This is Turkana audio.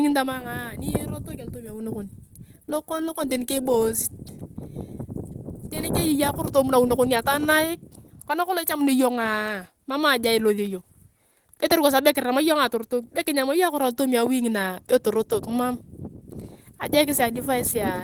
ngini tamaa ayonga nyirotok alotoomi awi nakon lokon lokon tani kibosit. Tani keyei akoro toomi nawi nakonia tanaik kwa nakolong ichamunea iyongaa mam aja ilosio iyong be kotere kiram iyongaa torotok be kinyam iyong akoro alotoomi awi nginaa be torotok mam. Ajekis advice